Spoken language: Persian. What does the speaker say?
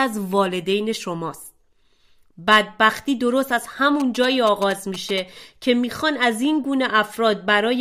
از والدین شماست بدبختی درست از همون جایی آغاز میشه که میخوان از این گونه افراد برای